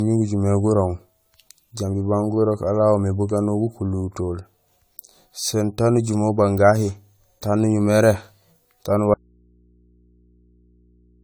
miin gujumé gurooŋ jambi bugaan gurok aléhahu umé buganol gukulutool. Sén taan ujumé ubang gahi, taan uñumé éré, taan uwarénut